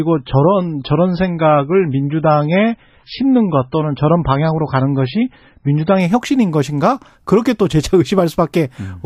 그리고 저런 저런 생각을 민주당에 심는 것 또는 저런 방향으로 가는 것이 민주당의 혁신인 것인가 그렇게 또 재차 의심할 수밖에 음.